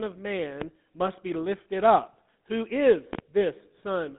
of Man must be lifted up? Who is this Son